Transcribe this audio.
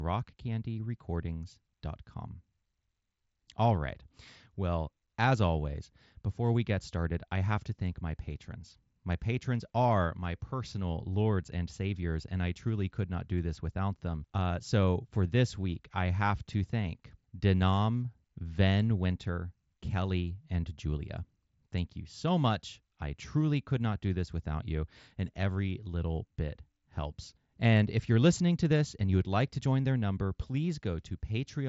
rockcandyrecordings.com. All right. Well, as always, before we get started, I have to thank my patrons. My patrons are my personal lords and saviors, and I truly could not do this without them. Uh, so for this week, I have to thank Denom, Ven Winter, Kelly, and Julia. Thank you so much. I truly could not do this without you, and every little bit helps. And if you're listening to this and you would like to join their number, please go to